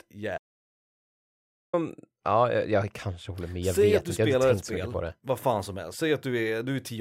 jävla om, ja jag, jag kanske håller med, jag Säg vet att du inte, spelar ett spel, vad fan som helst. Säg att du är, du är tio